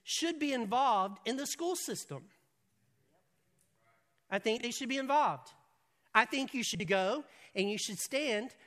should be involved in the school system. I think they should be involved. I think you should go and you should stand